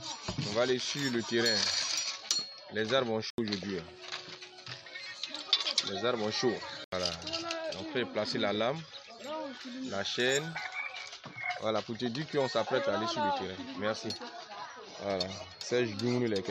On va aller sur le terrain. Les arbres ont chaud aujourd'hui. Hein. Les arbres ont chaud. Voilà on peut placer la lame, la chaîne. Voilà, pour te dire qu'on s'apprête à aller sur le terrain. Merci. Voilà. Serge il est